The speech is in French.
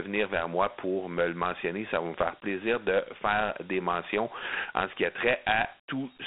revenir vers moi pour me le mentionner. Ça va me faire plaisir de faire des mentions en ce qui a trait à tous